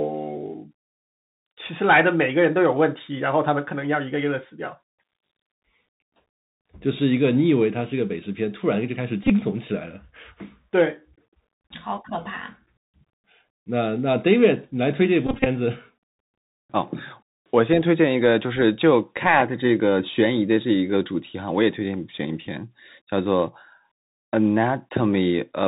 后，其实来的每个人都有问题，然后他们可能要一个一个的死掉。就是一个你以为它是一个美食片，突然就开始惊悚起来了。对，好可怕。那那 David 来推荐一部片子，哦。我先推荐一个，就是就 cat 这个悬疑的这一个主题哈，我也推荐悬疑片，叫做《Anatomy of